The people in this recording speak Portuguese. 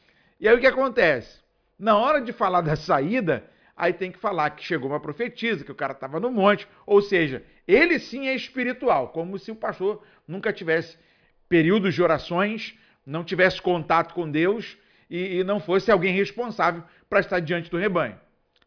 E aí o que acontece? Na hora de falar da saída, aí tem que falar que chegou uma profetisa, que o cara estava no monte, ou seja, ele sim é espiritual, como se o pastor nunca tivesse períodos de orações, não tivesse contato com Deus e, e não fosse alguém responsável para estar diante do rebanho.